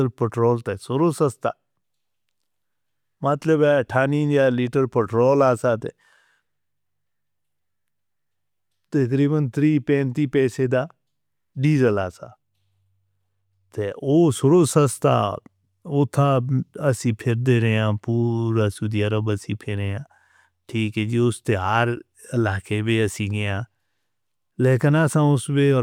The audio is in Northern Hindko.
پیٹرول تے سورو، سستا لیٹر پیٹرول۔ تیتریں تین سو پینتی پیسے دا ڈیزل آسا تے اوہ سُراں سستا اوہ تھا اسی پھیر دے ریا پورا ٹھیک ہے جی اُس تیار علاقے میں۔ لکھنا سانسبے اور